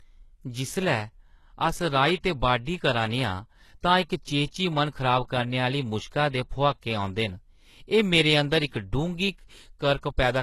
जिसलै अस राही ते बाड्ढी करा 'रने आं तां इक चेची मन खराब करने आह्‌ली मुश्का दे भुआके औंदे न, एह् मेरे अंदर इक डूंह्‌गी करक पैदा